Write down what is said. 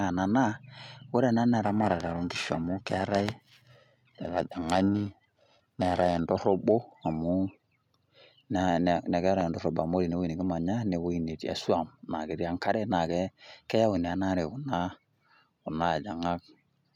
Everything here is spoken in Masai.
ena naa kore ena naa eramatare o nkishu amu keetai enkathang'ani, neetai entorobo, amu ena neetai entorobo amu ene ore ene wuei nekimanya nee ewuei netii esuam naake eti enkare naake keyau naa ena are kuna athong'ak